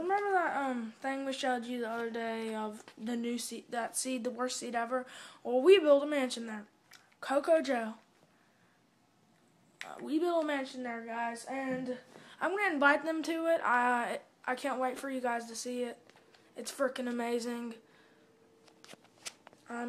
remember that um thing we showed you the other day of the new seed, that seed, the worst seed ever? Well, we built a mansion there. Coco Joe. Uh, we built a mansion there, guys, and I'm going to invite them to it. I I can't wait for you guys to see it. It's freaking amazing. I